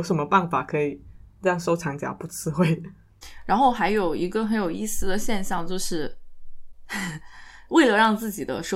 什么办法可以让收藏夹不吃灰。然后还有一个很有意思的现象就是，为了让自己的收